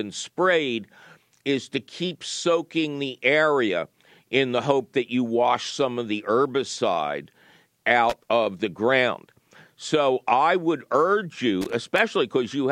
been sprayed, is to keep soaking the area in the hope that you wash some of the herbicide out of the ground. So I would urge you, especially because you